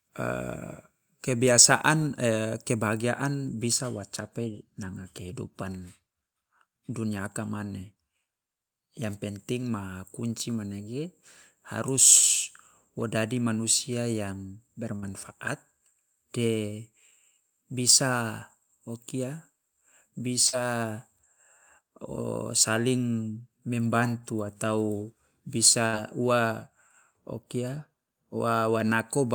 kebiasaan e kebahagiaan bisa wo capai nanga kehidupan dunia aka mane yang penting ma kunci manege harus wo dadi manusia yang bermanfaat de bisa o kia bisa o saling membantu atau o bisa ua o kia wa nako